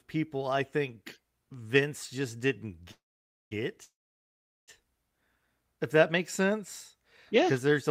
people i think vince just didn't get if that makes sense yeah because there's a